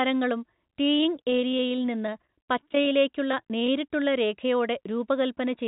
ദ്വാരങ്ങളും teeing ഏരിയയിൽ നിന്ന് പച്ചയിലേക്കുള്ള നേരിട്ടുള്ള രേഖയോടെ രൂപകൽപ്പന